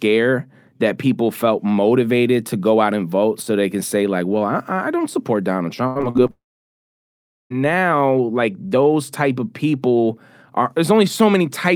scare that people felt motivated to go out and vote so they can say, like, well, I, I don't support Donald Trump. I'm a good now, like, those type of people are, there's only so many types